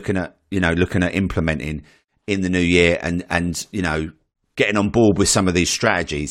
looking at, you know, looking at implementing in the new year and, and, you know, getting on board with some of these strategies.